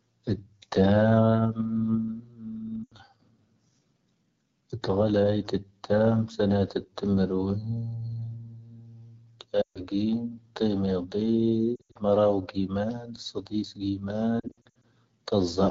ⵉⵜⴰⴰⵎ ⵜⴰⵡⴰⵍⴰⵉⵜ ⵉⵜⴰⴰⵎ ⵙⴰⵏⴰⵜ ⴰⵜⵜⵉⵎⵔⵓ. Ṣāⴳīⵎ Ṣⴻ ⵎⵉⵍⴷⵉ ⵎⴰⵔⴰⵡ ⵇīⵎāⵏ Ṣⴰ ⵜīⵙ ⵇīⵎāⵏ Ṣⴰⵣⵣⴰ.